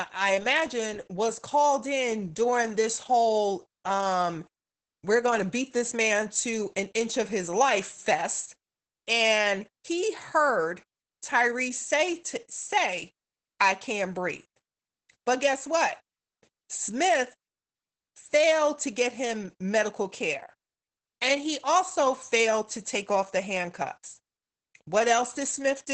I imagine, was called in during this whole um, we're going to beat this man to an inch of his life fest. And he heard Tyre say, to, say, I can not breathe. But guess what? Smith failed to get him medical care. And he also failed to take off the handcuffs. What else did Smith